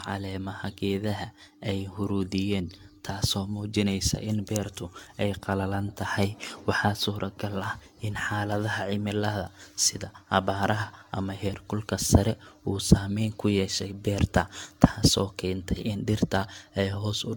caleemaha geedaha ay huruudiyeen, taasoo muujinaysa in beertu ay qalalan tahay. Waxaa suuragal ah in xaaladaha cimilada sida abaaraha ama heer kulka sare uu saameyn ku yeeshay beerta, taasoo keentay in dhirta ay hoos u